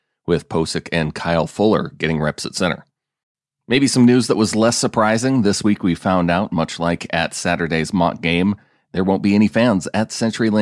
with Pocic and Kyle Fuller getting reps at center. Maybe some news that was less surprising this week we found out, much like at Saturday's mock game, there won't be any fans at CenturyLink